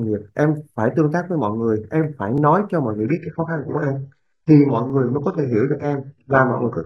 nghiệp, em phải tương tác với mọi người, em phải nói cho mọi người biết cái khó khăn của em thì mọi người mới có thể hiểu được em và mọi người có